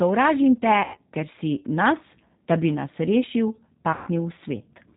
Sovražim te, ker si nas, da bi nas rešil, pahnil v svet.